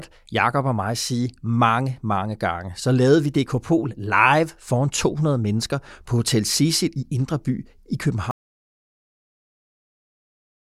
Jakob og mig sige mange, mange gange, så lavede vi DK Pol live foran 200 mennesker på Hotel Cecil i Indre By i København